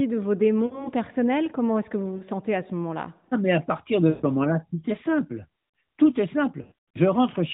de vos démons personnels. Comment est-ce que vous vous sentez à ce moment-là ah, Mais à partir de moment-là, tout est simple. Tout est simple. Je rentre chez